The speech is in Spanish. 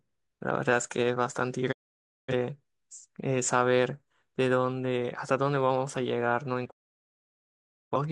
la verdad es que es bastante irresistible eh, saber de dónde, hasta dónde vamos a llegar, ¿no? En tecnológico,